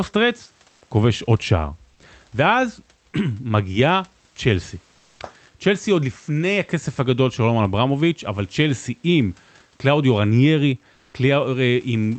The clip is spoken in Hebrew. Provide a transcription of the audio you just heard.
אוסטרץ כובש עוד שער. ואז מגיעה צ'לסי. צ'לסי עוד לפני הכסף הגדול של רומן אברמוביץ', אבל צ'לסי עם קלאודיו רניירי, אה, עם